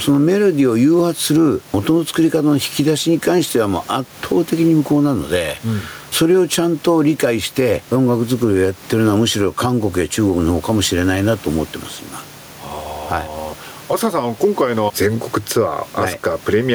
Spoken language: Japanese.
そのメロディーを誘発する音の作り方の引き出しに関してはもう圧倒的に無効なので、うん、それをちゃんと理解して音楽作りをやってるのはむしろ韓国や中国の方かもしれないなと思ってます今。はい、飛鳥さん今回の全国ツアー飛鳥、はプレミ